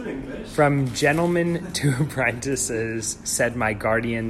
"From gentlemen to apprentices," said my guardian,